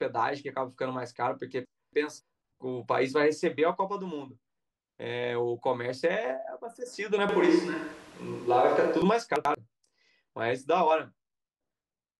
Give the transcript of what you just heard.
hospedagem que acaba ficando mais cara, porque pensa, o país vai receber a Copa do Mundo. É, o comércio é abastecido, né? Por isso, né? Lá vai ficar tudo mais caro, cara. Mas da hora.